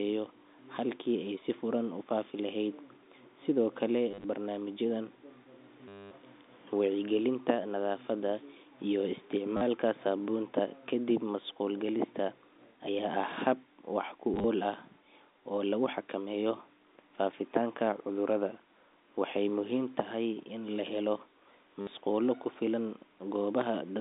sidho kale damaged yadha wecya galinta iyo istic malka sabunta musqul galista aya aah wax kuol Oo lagu xaka meyo fafitanka cudhuradha waxey muhim tahayin laga helo olo kufilan gobaha